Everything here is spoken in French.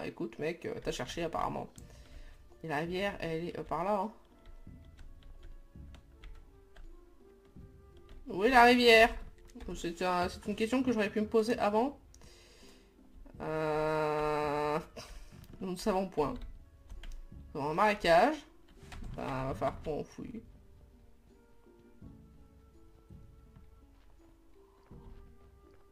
écoute, mec, t'as cherché apparemment. Et la rivière, elle est par là. Hein. Où est la rivière C'est une question que j'aurais pu me poser avant. Nous ne savons point. Dans un marécage. Bah, va falloir qu'on fouille.